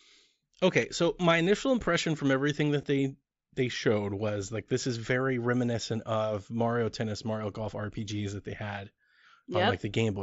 Okay, so my initial impression from everything that they they showed was like this is very reminiscent of Mario Tennis, Mario Golf RPGs that they had yep. on like the Game